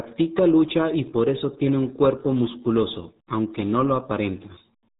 Practica lucha y por eso tiene un cuerpo musculoso, aunque no lo aparenta.